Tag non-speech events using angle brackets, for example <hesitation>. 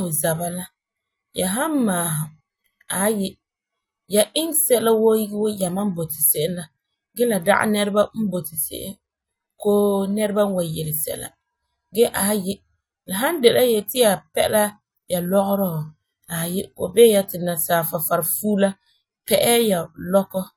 hu zaba la. Ya han maalum <hesitation> ya iŋɛ sɛla woo wuu yama n boti se'em la gee la dagena nɛreba n boti se'em koo nɛreba n wan yele sɛla. Gee <hesitation> ya han de la ya yeti ya pɛ la ya lɔgerɔ ko behe ya ti NASA Farefari fuu la pɛ ya ya lɔkɔ